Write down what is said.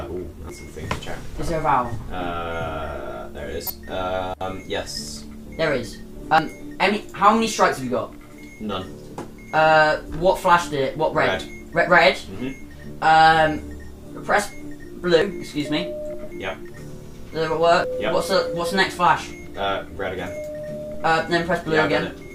ooh, that's something to check. Is there a vowel? Uh, there is. Uh, um, yes. There is. Um, any? How many strikes have you got? None. Uh, what flash did it? What red? Red. Red. red. Mm -hmm. Um, press blue. Excuse me. Yeah. Did it work? Yeah. What's the What's the next flash? Uh, red again. Uh, then press blue yeah, again.